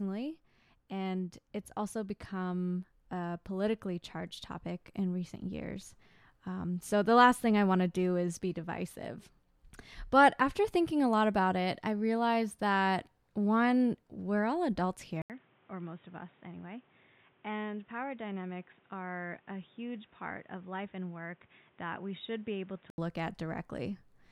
personally, and it's also become a politically charged topic in recent years. Um, so, the last thing I want to do is be divisive. But after thinking a lot about it, I realized that one, we're all adults here, or most of us anyway. And power dynamics are a huge part of life and work that we should be able to look at directly.